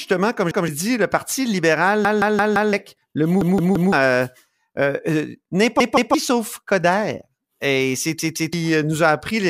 justement, comme je l'ai dit, le Parti libéral euh, du Québec, le mouvement euh, euh, N'importe qui sauf Coder. Et c'est toi qui nous as appris